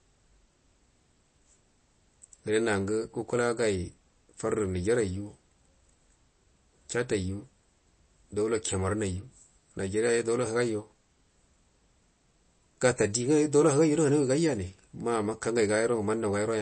re nangu gukula gai farru niger raiju chad dai duala cameroon nai nigeria yo daula higaijo gata di nga danla higaijudo hanaigu gaijane mane kangai gairo ngə mannan